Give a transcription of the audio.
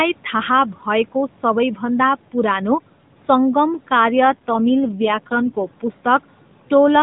थाहा भएको सबैभन्दा पुरानो सङ्गम कार्य तमिल व्याकरणको पुस्तक